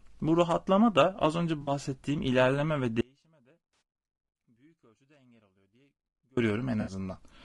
bu rahatlama da az önce bahsettiğim ilerleme ve görüyorum en azından.